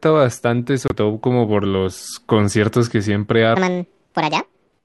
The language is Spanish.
bastante, sobre todo como por los conciertos que siempre arman por allá.